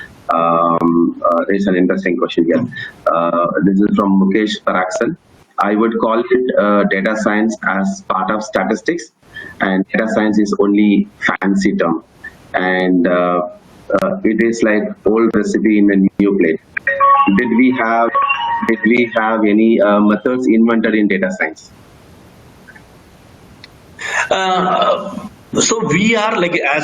Um, uh, it's an interesting question here. Uh, this is from Mukesh Paraksal. I would call it uh, data science as part of statistics, and data science is only fancy term, and uh, uh, it is like old recipe in a new plate. Did we have did we have any uh, methods invented in data science? Uh, so we are like as